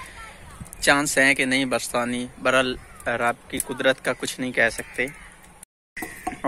chance है कि नहीं बरसानी बरल रब की कुदरत का कुछ नहीं कह सकते